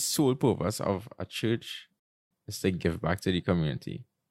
sole purpose of a church is to give back to the community.